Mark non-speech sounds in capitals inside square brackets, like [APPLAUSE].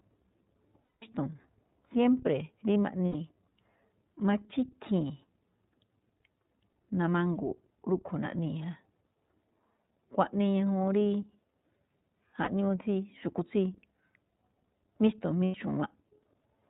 [HESITATION] míxtu̱u̱n, siémpre̱ rí ma̱ꞌnii̱ machíthii̱n, namangu̱u̱ꞌ rúꞌkhue̱n naꞌnii̱ ja. Xkuaꞌnii ñajuun rí jaꞌñúú xu̱kú tsí míxtu̱u̱n jamí xuwánꞌ.